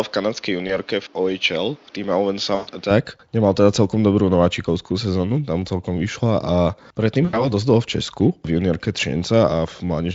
v kanadskej juniorke v OHL, tým Owen Sound Attack. Nemal teda celkom dobrú nováčikovskú sezónu, tam celkom vyšla a predtým dosť dlho v Česku, v juniorke Třinca a v